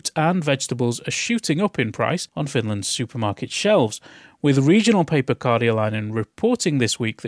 and vegetables are shooting up in price on Finland's supermarket shelves, with regional paper Karjalainen reporting this week